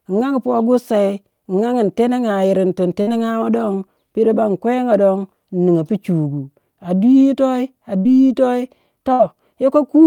in angu poh gursai in ang intenenga yirin ti intengawe don pero ban kwega don niga pu chugu a dwi yitoi a dwi yitoi toh yoko